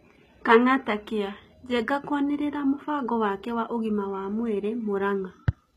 Kang'atacare: Njenga kwanĩrĩra mũbango wake wa ũgima wa mwĩrĩ Mũrang'a